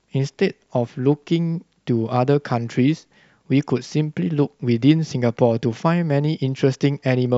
instead of looking to other countries we could simply look within Singapore to find many interesting animals